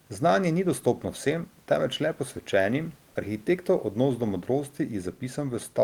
Znanje ni dostopno vsem, temveč le posvečenim, arhitektov odnos do modrosti je zapisan v